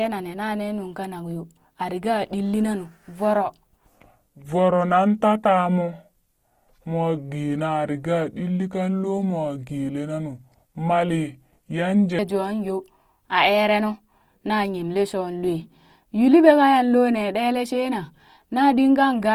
nane nanka ne nung kanak yo, a riga ɗilli nanu voro voro nan tata mo mwa geena a riga ɗilli kang lomo a gelenanu, mali yan jejwaa yo, aa ere nu na yemle shoo loo yuu liɓe ka yan loo ne ɗele shee na, na ɗingan ga